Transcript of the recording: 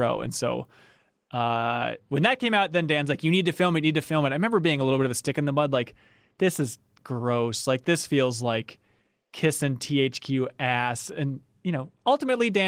Row. And so uh, when that came out, then Dan's like, you need to film it, you need to film it. I remember being a little bit of a stick in the mud, like, this is gross. Like, this feels like kissing THQ ass. And you know, ultimately Dan